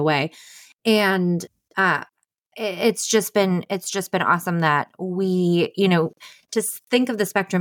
way, and uh, it's just been it's just been awesome that we you know just think of the spectrum,